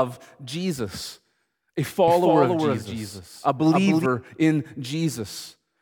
of Jesus, a follower of Jesus, a believer in Jesus,